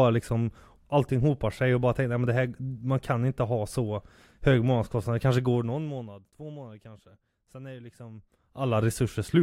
bara liksom Allting hopar sig och bara tänker men det här, man kan inte ha så hög månadskostnad. Det kanske går någon månad, två månader kanske. Sen är ju liksom alla resurser